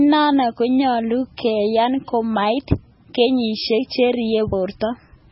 inano koyalu keyan komait ngeyisiek che rinyen porta